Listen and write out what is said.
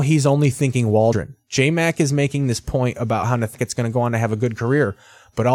he's only thinking Waldron. J Mac is making this point about how Nathaniel Hackett's going to go on to have a good career, but all